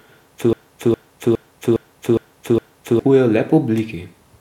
razlikujejo le po obliki.